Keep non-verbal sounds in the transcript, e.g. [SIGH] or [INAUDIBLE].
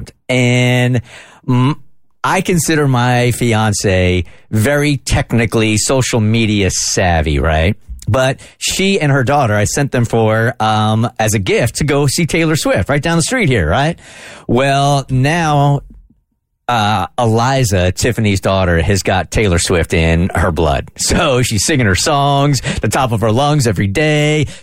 And I consider my fiance very technically social media savvy, right? But she and her daughter, I sent them for um, as a gift to go see Taylor Swift right down the street here, right? Well, now uh, Eliza, Tiffany's daughter, has got Taylor Swift in her blood. [LAUGHS] So she's singing her songs, the top of her lungs every day.